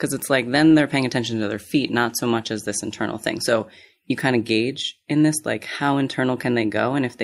because it's like then they're paying attention to their feet, not so much as this internal thing. So you kind of gauge in this like how internal can they go and if they